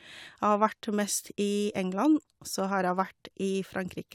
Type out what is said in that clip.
Jeg har vært mest i England, og så har jeg vært i Frankrike.